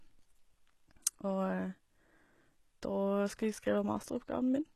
Og da skal jeg skrive masteroppgaven min.